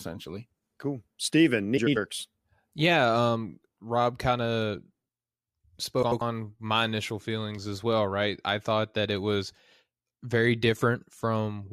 essentially. Cool. Stephen, knee jerks. Yeah, um Rob kind of spoke on my initial feelings as well, right? I thought that it was very different from